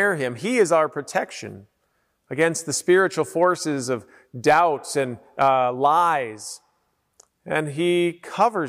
him. He is our protection against the spiritual forces of doubts and uh, lies. And He covers